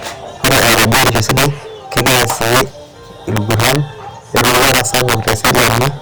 Ore eeta biotisho sidai, kegira sii aiguran eroruata sapuk teseriani